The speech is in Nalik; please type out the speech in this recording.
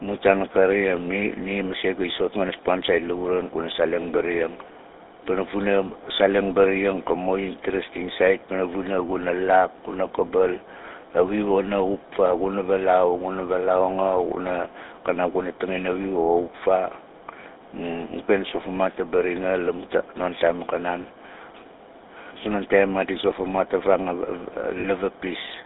Mu taan a kari em mi- ni masei ga isoxot ganat paan sait la uran kuma saaleng mbari ang, pana vung saaleng ion bari ang ka mo intarasting saait. pana vuna, guna kabal, a wu xana xup faa, guna valaau, guna valaau anga xuna kanaaf guna tangin a wiun xa xup faa. Gu ken sop fa maat a bari nga la mu taa- non taan a kanaan. A za non taaim maadi zop famaat a varaanga a- a- a lva pis